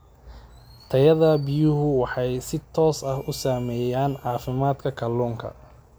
Tayada biyuhu waxay si toos ah u saameeyaan caafimaadka kalluunka.